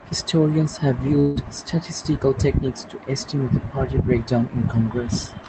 Historians have used statistical techniques to estimate the party breakdown in Congress.